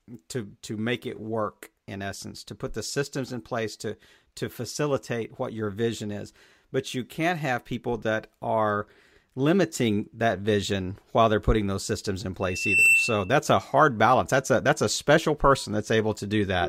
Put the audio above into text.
to to make it work. In essence, to put the systems in place to to facilitate what your vision is, but you can't have people that are limiting that vision while they're putting those systems in place either. So that's a hard balance. That's a that's a special person that's able to do that.